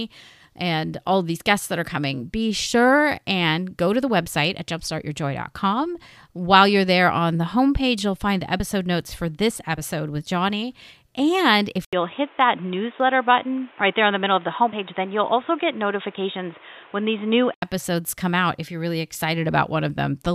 and all these guests that are coming, be sure and go to the website at jumpstartyourjoy.com. While you're there on the homepage, you'll find the episode notes for this episode with Jonni. And if you'll hit that newsletter button right there in the middle of the homepage, then you'll also get notifications when these new episodes come out. If you're really excited about one of them, the